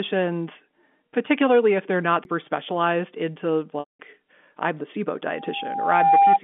dietitians, particularly if they're not super specialized into like I'm the SIBO dietitian or I'm the